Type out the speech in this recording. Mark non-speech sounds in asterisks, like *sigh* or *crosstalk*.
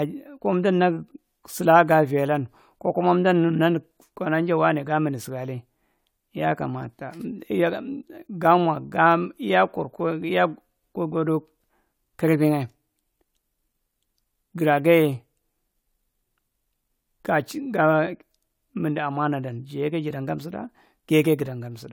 aji ko emdan nak sulaa gaviyalan kokuma emdan nak konaa inja gavial lan kokuma emdan nak kana wanay gamundi sugale yakamata *hesitation* kartingae giraa ganye gaa chii ga mundi amanadan jayeke jada gamsuda, giye gudan’gam sutda